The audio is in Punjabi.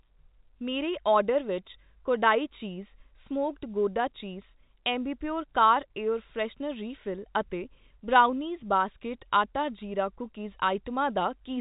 ਮੇਰੇ ਆਰਡਰ ਵਿੱਚ Kodai cheese smoked gouda cheese , Ambipur car air freshener refill ਅਤੇ brownies basket atta jeera cookies ਆਈਟਮਾਂ ਦਾ ਕੀ